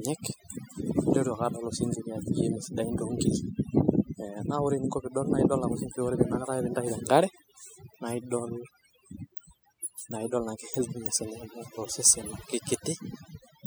,idol ake ajo ore osinkiri ijo mee sidan too nkiri . naa ore eninko tenidol naa ore inakata pintayu tenkare naa idol naa idol naake healthiness enye amu ore osesen naa kikiti